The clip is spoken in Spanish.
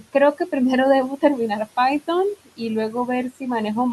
creo que primero debo terminar Python y luego ver si manejo